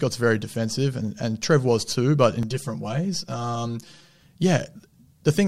Scott's very defensive, and, and Trev was too, but in different ways. Um, yeah, the thing